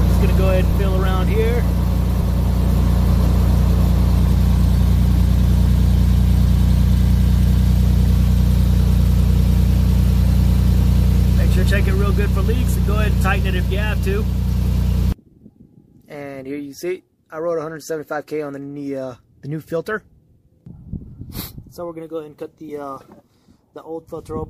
We're just gonna go ahead and fill around here. Make sure to check it real good for leaks and go ahead and tighten it if you have to. And here you see, I wrote 175K on the, uh, the new filter. So we're going to go ahead and cut the, uh, the old filter